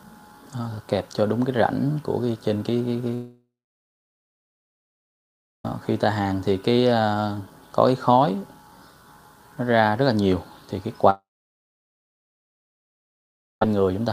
đó, kẹp cho đúng cái rãnh của cái trên cái, cái, cái đó, khi ta hàng thì cái uh, có cái khói nó ra rất là nhiều thì cái quạt lên người chúng ta